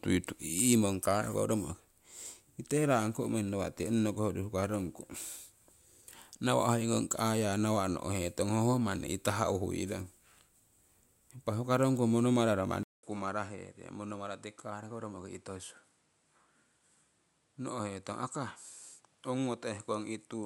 tuii ihhmong karako romoki tikite raang koh uumuhenong nawa' tii owo ononokoh urii hukarongku nawa' hoi ngong aya no'hetong ho manni itahh uhuirong. Impah huukarongku monomaro manni roki kumaraherong monomararo tikii karako romoki itosu no'hetong akai ongoto ehkono iitung